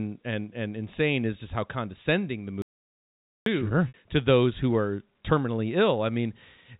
and and and insane is just how condescending the movie too sure. to those who are terminally ill. I mean,